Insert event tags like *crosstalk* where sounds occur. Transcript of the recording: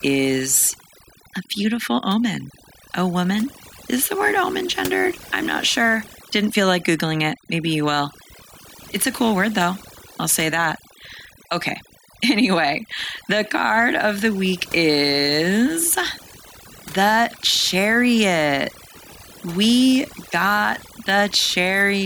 is a beautiful omen. A woman. Is the word omen gendered? I'm not sure. Didn't feel like Googling it. Maybe you will. It's a cool word, though. I'll say that. Okay. *laughs* Anyway, the card of the week is the chariot. We got the chariot,